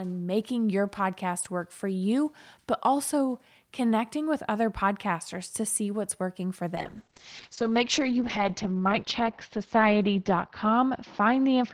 on making your podcast work for you, but also connecting with other podcasters to see what's working for them. So make sure you head to micchecksociety.com, find the